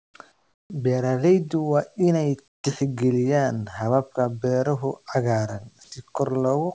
Beeraleydu waa inay tixgeliyaan hababka beeraha cagaaran si kor loogu